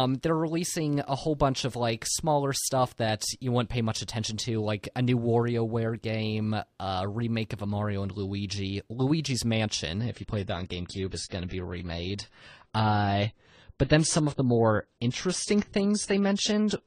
um, they're releasing a whole bunch of like smaller stuff that you won't pay much attention to, like a new WarioWare game, a remake of a Mario and Luigi, Luigi's Mansion. If you played that on GameCube, is going to be remade. Uh, but then some of the more interesting things they mentioned